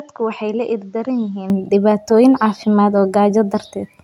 Dadku waxay la ildaran yihiin dhibaatooyin caafimaad oo gaajo darteed.